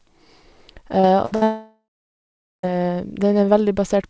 Og der den er veldig basert